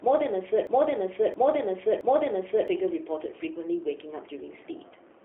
figure reported frequently waking up during sleep